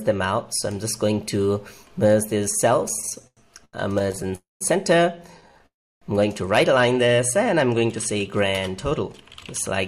them out. So I'm just going to merge these cells, uh, merge in center. I'm going to right align this and I'm going to say grand total, just like